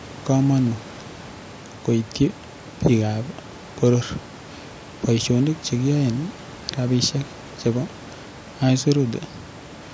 komonut koityi bikab boror. Boishonik chekiyoen rabishek chebo isurut